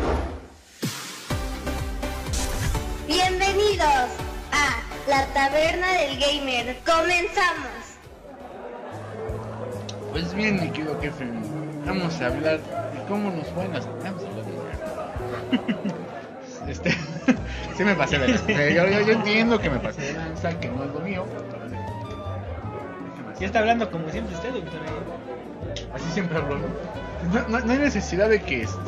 Comenzamos. Pues bien, mi querido jefe, vamos a hablar de cómo nos fue en las... este... sí me pasé de lanza. Eh, yo, entiendo que me pasé de lanza, que no es lo mío. Ya está hablando como siempre usted, doctor. Así siempre hablo, ¿no? No, no, hay necesidad de que este...